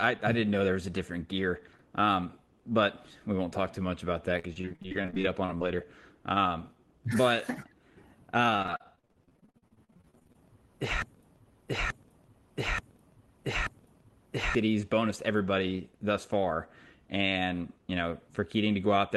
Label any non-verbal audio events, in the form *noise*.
I, I didn't know there was a different gear. Um, but we won't talk too much about that because you're you're going to beat up on him later. Um, but *laughs* Uh, *sighs* that he's bonused everybody thus far. And, you know, for Keating to go out